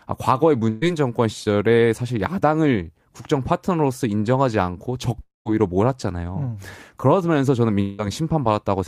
아, 과거의 문재인 정권 시절에 사실 야당을 국정 파트너로서 인정하지 않고 적폐로 오히려 몰았잖아요. 음. 그러면서 저는 민주당이 심판받았다고